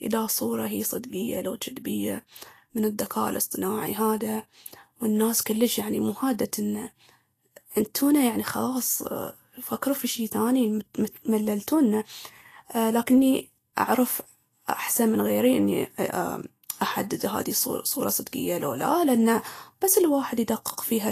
اذا صورة هي صدقية لو جذبية، من الذكاء الاصطناعي هاذا، والناس يعني كلش مو هادتنه. انتونه يعني خلاص فكروا في شي ثاني، مللتونا. لكني اعرف احسن من غيري اني احدد هاذي صورة صدقية لو لا، لأن بس الواحد يدقق فيها